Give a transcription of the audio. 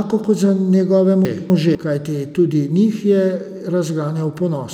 kot za njegove može, kajti tudi njih je razganjal ponos.